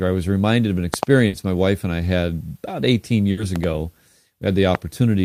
I was reminded of an experience my wife and I had about 18 years ago. We had the opportunity